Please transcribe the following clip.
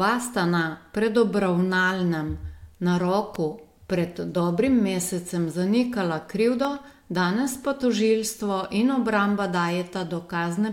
sta na predobravnalnem naroku pred dobrim mesecem zanikala krivdo, danes pa tožilstvo in obramba dajeta dokazne